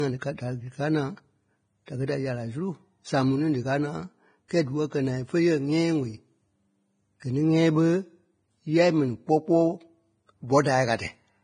ŋa díka- da- díka ǹaa da kɛ dîa Yala sulu, Samu ni díkaa naa kɛ́ɛ dí wɔ̂i kɛ ǹaai fé yɛ̂ɛ nyɛ̃ɛ ŋwɛ̂i, gɛ̀ ní nyɛ̃́ɛ ɓé yâi mɛni kpɔ́ kpɔɔ bɔ́ tâai ká tí